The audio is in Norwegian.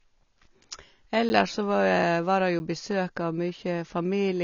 Ellers så va var det jo besøk av mye familie.